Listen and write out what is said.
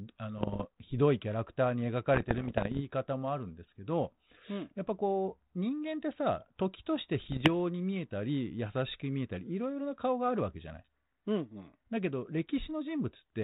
あの、ひどいキャラクターに描かれてるみたいな言い方もあるんですけど、うん、やっぱこう、人間ってさ、時として非常に見えたり、優しく見えたり、いろいろな顔があるわけじゃない。うんだけど、歴史の人物って